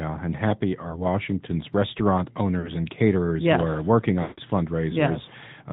Yeah. And happy are Washington's restaurant owners and caterers yes. who are working on fundraisers yes.